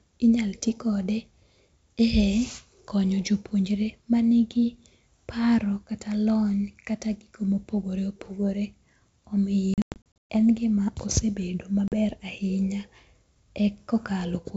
inyalo ti kode e konyo jopuonjore manigi paro kata lony kata gino ma opogore opogore, omiyo en gima osebedo maber ahinya kokalo kuom